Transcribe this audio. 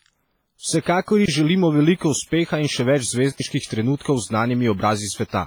Vsekakor ji želimo veliko uspeha in še več zvezdniških trenutkov z znanimi obrazi sveta!